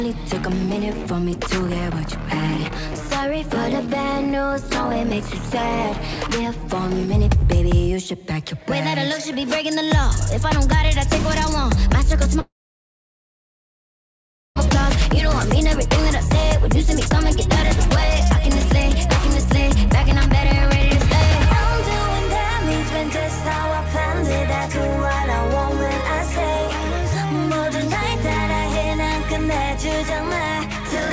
Only took a minute for me to get what you had Sorry for the bad news, no, it makes you sad Yeah, for a minute, baby, you should pack your bags Way that I look should be breaking the law If I don't got it, I take what I want My circle small applause You know I mean everything that I say When you see me come and get out of the way Back in the sleigh, back in the sleigh, Back and I'm better and ready to stay I'm doing damage but just how I planned it, I